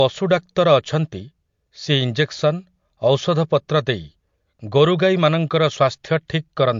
ପଶୁ ଡାକ୍ତର ଅଛନ୍ତି ସିଏ ଇଂଜେକ୍‌ସନ, ଔଷଧପତ୍ର ଦେଇ ଗୋରୁଗାଈମାନଙ୍କର ସ୍ୱାସ୍ଥ୍ୟ ଠିକ୍‌ କରନ୍ତି